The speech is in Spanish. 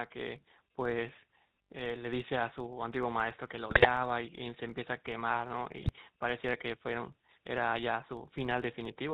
la que pues eh, le dice a su antiguo maestro que lo odiaba y, y se empieza a quemar, ¿no? Y pareciera que fueron, era ya su final definitivo,